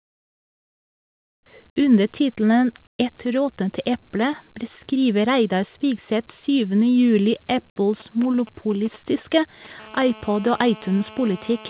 Under tittelen «Et råttent eple» beskriver Reidar Spigseth 7. juli Apples monopolistiske iPod- og iTunes-politikk.